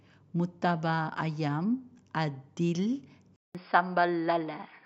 murtabak ayam idly and Sambal Lala